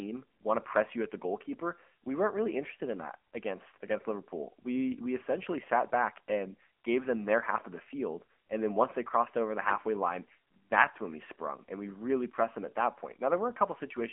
team want to press you at the goalkeeper. We weren't really interested in that against against Liverpool. We we essentially sat back and gave them their half of the field and then once they crossed over the halfway line, that's when we sprung and we really pressed them at that point. Now, there were a couple situations